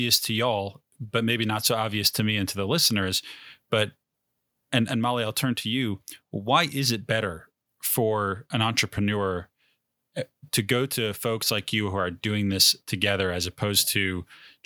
to y'all but maybe not so obvious to me and to the listeners. But and and Molly, I'll turn to you. Why is it better for an entrepreneur eh, to go to folks like you who are doing this together as opposed to